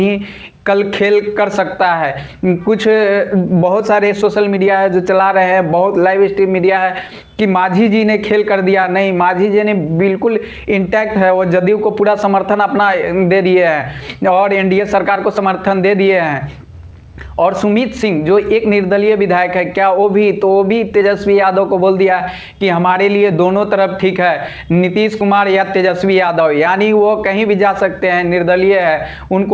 ही कल खेल कर सकता है कुछ बहुत सारे सोशल मीडिया है जो चला रहे हैं बहुत लाइव स्ट्रीम मीडिया है कि माझी जी ने खेल कर दिया नहीं माझी जी ने बिल्कुल इंटैक्ट है वो जदयू को पूरा समर्थन अपना दे दिए हैं और एनडीए सरकार को समर्थन दे दिए हैं और सुमित सिंह जो एक निर्दलीय विधायक है क्या वो भी तो वो भी तेजस्वी यादव को बोल दिया कि हमारे लिए दोनों तरफ ठीक है नीतीश कुमार या तेजस्वी यादव यानी वो कहीं भी जा सकते हैं निर्दलीय है उनको